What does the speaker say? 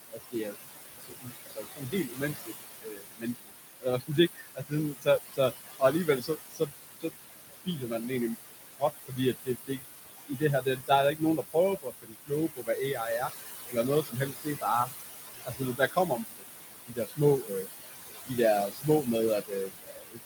at det er altså, u, altså sådan helt umenneskeligt øh, menneskeligt. Eller hvad skal man sige? Altså, det er sådan, så, så, og alligevel så, så, så spiser man den egentlig råt, fordi at det, det, i det her. Det, der er der ikke nogen, der prøver på at spille kloge på, hvad AI er, eller noget som helst. Det er bare... Altså, der kommer øh, de der små... Øh, de der små med, at øh, øh, kan de